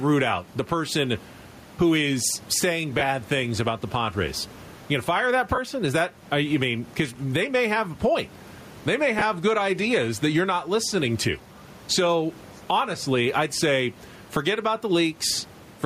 root out the person who is saying bad things about the Padres, you gonna fire that person? Is that you mean because they may have a point? They may have good ideas that you're not listening to. So honestly, I'd say forget about the leaks,